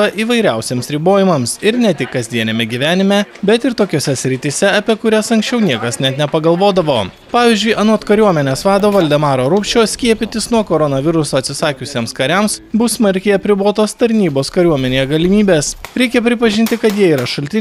įvairiausiams ribojimams ir ne tik kasdienėme gyvenime, bet ir tokiuose srityse, apie kurias anksčiau niekas net nepagalvodavo. Pavyzdžiui, anot kariuomenės vado Valdemaro Rupščio skiepytis nuo koronaviruso atsisakiusiems kariams bus smarkiai apribotos tarnybos kariuomenėje galimybės. Reikia pripažinti, kad jie yra šaltinis,